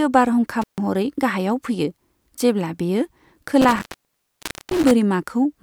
बारहुंखा महरै गाहायाव फैयो, जेब्ला बेयो बोरिमाखौ